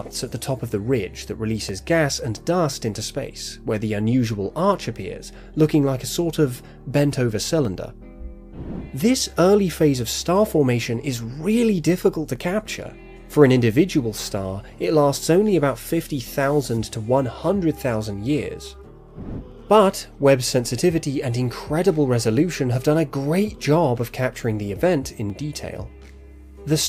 at the top of the ridge that releases gas and dust into space, where the unusual arch appears, looking like a sort of bent-over cylinder. This early phase of star formation is really difficult to capture, for an individual star, it lasts only about 50,000 to 100,000 years. But Webb's sensitivity and incredible resolution have done a great job of capturing the event in detail. The